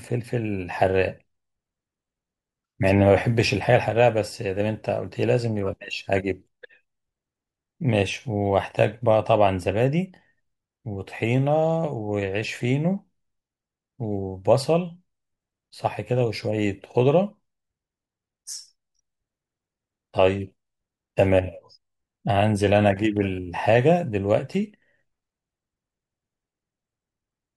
فلفل حراق مع اني ما بحبش الحاجه الحراقه بس زي ما انت قلت لي لازم يبقى ماشي هجيب ماشي واحتاج بقى طبعا زبادي وطحينه وعيش فينو وبصل صح كده وشويه خضره طيب تمام هنزل انا اجيب الحاجه دلوقتي